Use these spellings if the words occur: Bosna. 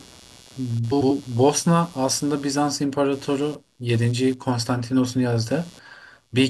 bu Bosna aslında Bizans İmparatoru 7. Konstantinos'un yazdığı bir